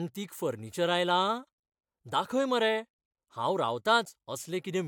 आंतीक furniture आयलां? दाखय मरे. हांव रावतांच असलें कितें